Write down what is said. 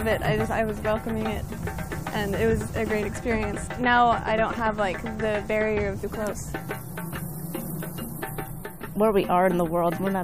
of it, I just I was welcoming it and it was a great experience. Now I don't have like the barrier of close where we are in the world, we're not